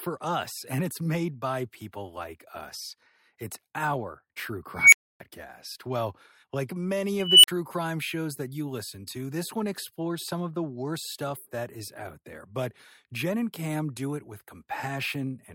for us and it's made by people like us. It's our true crime podcast. Well, like many true crime shows that you listen to, this one explores some of the worst stuff that is out there. But Jen and Cam do it with compassion and